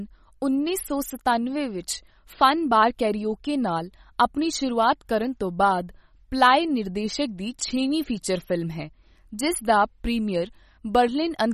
ਉੱਨੀ ਸੌ ਸਤਾਨਵੇਂ ਵਿੱਚ 'ਫਨ ਬਾਰ ਕਰਾਓਕੇ' ਨਾਲ ਆਪਣੀ ਸ਼ੁਰੂਆਤ ਕਰਨ ਤੋਂ ਬਾਅਦ ਪਲਾਏ ਨਿਰਦੇਸ਼ਕ ਦੀ ਛੇਵੀਂ ਫੀਚਰ ਫ਼ਿਲਮ ਹੈ, ਜਿਸ ਦਾ ਪ੍ਰੀਮੀਅਰ ਬਰਲਿਨ